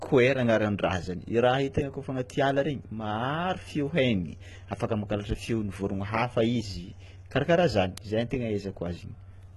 koera agnaran-draha zany, i raha io tegna kaofa agnaty ala regny maro feo haigny, afaka mangalatra feon'ny vôrogno hafa izy karakaraha zany, zay ny tegna ahaizako azy.